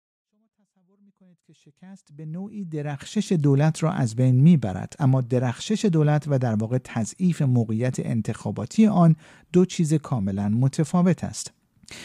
شما تصور می کنید که شکست به نوعی درخشش دولت را از بین می برد. اما درخشش دولت و در واقع تضعیف موقعیت انتخاباتی آن دو چیز کاملا متفاوت است.